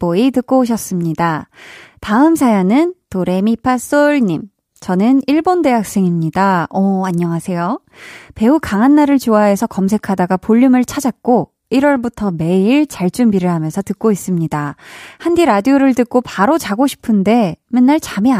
듣고 오셨습니다. 다음 사연은 도레미파솔님. 저는 일본 대학생입니다. 오, 어, 안녕하세요. 배우 강한나를 좋아해서 검색하다가 볼륨을 찾았고, 1월부터 매일 잘 준비를 하면서 듣고 있습니다. 한디 라디오를 듣고 바로 자고 싶은데 맨날 잠이